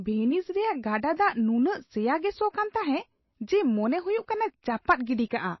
ᱵᱷᱤᱱᱤᱥ ᱨᱮᱭᱟᱜ ᱜᱟᱰᱟ ᱫᱟᱜ ᱱᱩᱱᱟᱹᱜ ᱥᱮᱭᱟ ᱜᱮ ᱥᱚ ᱠᱟᱱ ᱛᱟᱦᱮ ᱡᱮ ᱢᱚᱱᱮ ᱦᱩᱭᱩᱜ ᱠᱟᱱᱟ ᱪᱟᱯᱟᱫ ᱜᱤᱰᱤ ᱠᱟᱜᱼᱟ ᱾